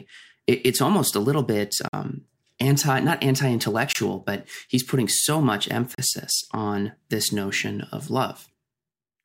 it, it's almost a little bit um, anti, not anti intellectual, but he's putting so much emphasis on this notion of love.